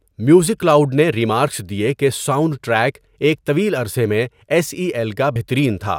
Music aloud نے remarks دیے کہ ساؤنڈ ٹریک 'ایک طویل عرصے میں ایس ای ایل کا بہترین' تھا۔